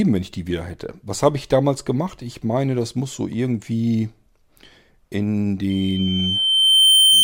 wenn ich die wieder hätte. Was habe ich damals gemacht? Ich meine, das muss so irgendwie in den frühen